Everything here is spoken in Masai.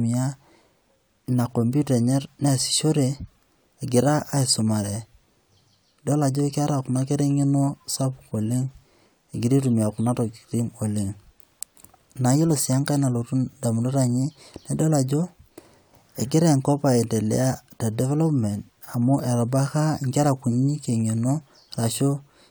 ina computer enye neesishore egira aisumare. Idol ajo keeta kuna kera eng'eno sapuk egira aitumia kuna tokiting oleng. Naa iyiolo sii enkae nalotu indamunot ainei, adol ajo egira enkop aendelea te development amu etubulaka inkera kunyinyi eng'eno ashu